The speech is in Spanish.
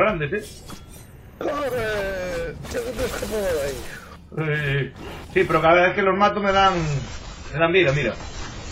grandes, eh. Sí, sí, pero cada vez que los mato me dan. Me dan vida, mira.